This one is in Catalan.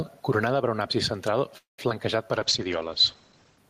coronada per un absis central flanquejat per absidioles.